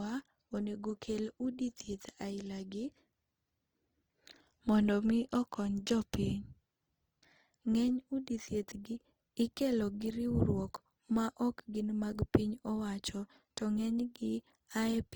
wa onego kel udi thieth aina gi mondo mi okony jopiny, ng'eny udi thieth gi ikelo gi riwruok ma ok gin mar piny owacho to ng'eny gi ya